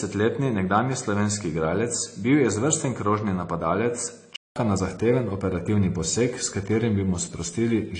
nekdanji slovenski igralec, bil je izvrsten krožni napadalec, čaka na zahteven operativni poseg, s katerim bi mu sprostili